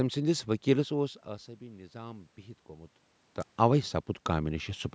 تمۍ سندس وکیلس اوس اعصٲبی نظام بہِتھ گومت تہ اوے سپُد کامہ نشہ